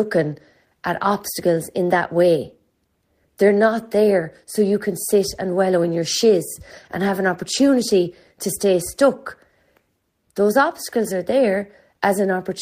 looking at obstacles in that way. They're not there so you can sit and wallow in your shiz and have an opportunity to stay stuck. Those obstacles are there as an